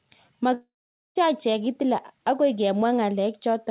achek Hitler, akoikemwa ngalek choton